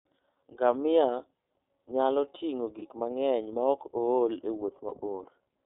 Ngamia nyalo ting'o gik mang'eny maok ool e wuoth mabor.